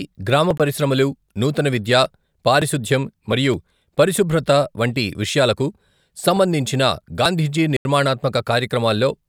గ్రామ పరిశ్రమలు, నూతన విద్య, పారిశుద్ధ్యం మరియు పరిశుభ్రతకు వంటి విషయాలకు సంబంధించిన గాంధీజీ నిర్మాణాత్మక కార్యక్రమాల్లో